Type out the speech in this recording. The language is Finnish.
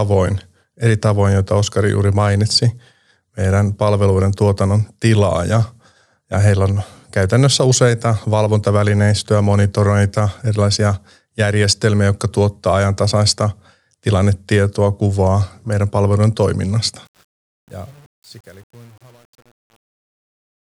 tavoin, eri tavoin, joita Oskari juuri mainitsi, meidän palveluiden tuotannon tilaa ja, ja heillä on käytännössä useita valvontavälineistöä, monitoroita, erilaisia järjestelmiä, jotka tuottaa ajantasaista – tilannetietoa, kuvaa meidän palvelujen toiminnasta. Ja sikäli kuin havaitsevat poikkeuksia,